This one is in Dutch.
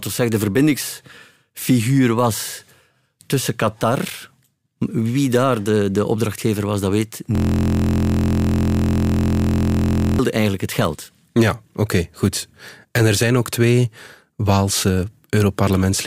we zeggen, de verbindingsfiguur was tussen Qatar. Wie daar de, de opdrachtgever was, dat weet verdeelde eigenlijk het geld. Ja, oké, goed. En er zijn ook twee Waalse Europarlementsleden